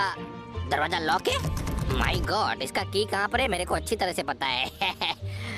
दरवाजा लॉक है my God इसका की कहाँ पर है मेरे को अच्छी तरह से पता है